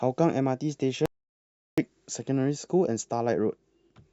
Hougang M R T Station Secondary School and Starlight Road